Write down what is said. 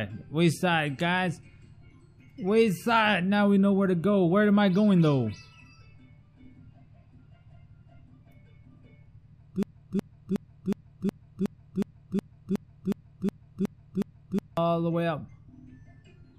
it. saw it, guys. We saw it. Now we know where to go. Where am I going, though? Doo all the way up.